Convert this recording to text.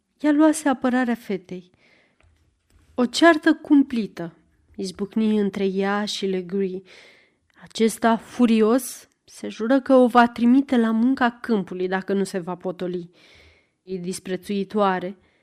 ea luase apărarea fetei. O ceartă cumplită izbucni între ea și Legree. Acesta, furios, se jură că o va trimite la munca câmpului dacă nu se va potoli. disprețuitoare,